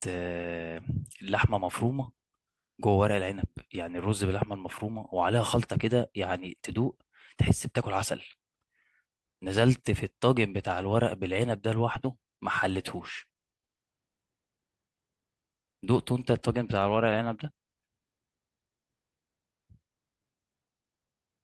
آه، لحمة مفرومة جوه ورق العنب يعني الرز باللحمة المفرومة وعليها خلطة كده يعني تدوق تحس بتاكل عسل نزلت في الطاجن بتاع الورق بالعنب ده لوحده ما حلتهوش دقته انت الطاجن بتاع الورق العنب ده